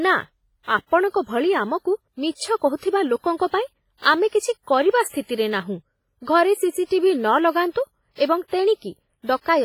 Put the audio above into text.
ନା! ଆପଣଙ୍କ ଭଳି ଆମକୁ ମିଛ କହୁଥିବା ଲୋକଙ୍କ ପାଇଁ ଆମେ କିଛି କରିବା ସ୍ଥିତିରେ ନାହୁଁ, ଘରେ ସିସିଟିଭି ନ ଲଗାନ୍ତୁ ଏବଂ ତେଣିକି